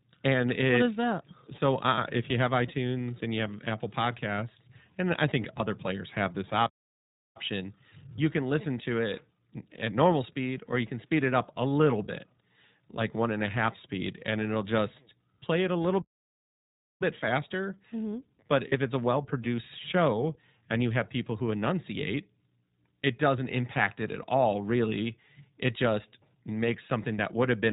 And it, what is that? So uh, if you have iTunes and you have Apple Podcasts, and I think other players have this option, you can listen to it at normal speed, or you can speed it up a little bit, like one and a half speed, and it'll just play it a little bit faster. Mm-hmm. But if it's a well produced show and you have people who enunciate, it doesn't impact it at all, really. It just makes something that would have been